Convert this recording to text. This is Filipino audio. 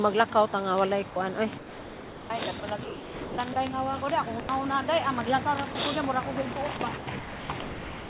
maglakaw ta nga walay kuan ay. Ay dato lagi is bulan day ngawa ko da kung nauna day ah maglakaw ra ko kuda mura ko gibuok ba.